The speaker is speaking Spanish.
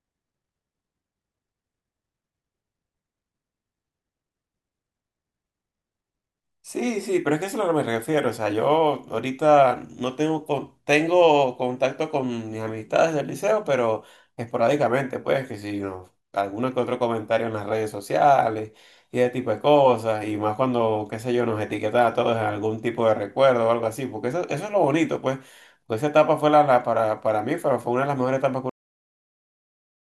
Sí, sí, pero es que eso es lo que me refiero. O sea, yo ahorita no tengo, con- tengo contacto con mis amistades del liceo, pero esporádicamente, pues, que si no, alguno que otro comentario en las redes sociales y ese tipo de cosas, y más cuando, qué sé yo, nos etiquetaba a todos en algún tipo de recuerdo o algo así, porque eso, eso es lo bonito, pues, porque esa etapa fue la, la- para, para mí, fue, fue una de las mejores etapas que